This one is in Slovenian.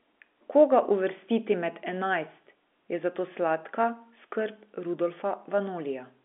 Koga uvrstiti med enajst, je zato sladka skrb Rodolfa Vanolija.